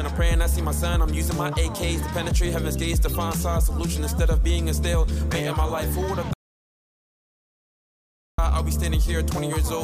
I'm praying I see my son, I'm using my AKs to penetrate heaven's gates to find side solution instead of being a stale. Man, in my life, who would've thought I'd be standing here 20 years old?